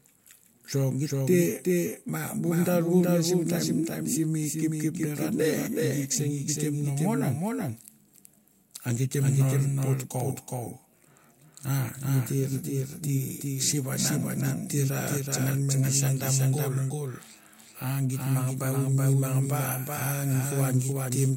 So geit te ma bu madar vaur ne sim taim simi kepkep dera ne egie kese gire gie temnno mon ian. A gie temno potko. A gi ter gie te sevan an. Gie tera tsana ian mengie sar da mongol. A giet mang ba unmi mangba, a mi kova gie